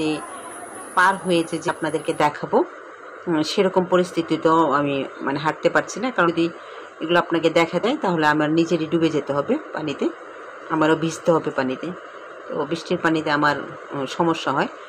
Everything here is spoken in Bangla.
যে পার হয়েছে আপনাদেরকে দেখাবো সেরকম পরিস্থিতি তো আমি মানে হাঁটতে পারছি না কারণ যদি এগুলো আপনাকে দেখাতে চাই তাহলে আমার নিজেরই ডুবে যেতে হবে পানিতে আমারও ভিজতে হবে পানিতে তো বৃষ্টির পানিতে আমার সমস্যা হয়